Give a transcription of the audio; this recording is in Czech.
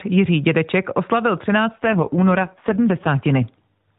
Jiří Dědeček oslavil 13. února sedmdesátiny.